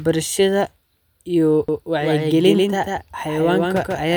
Waxbarashada iyo Wacyigelinta Xayawaanka ayaa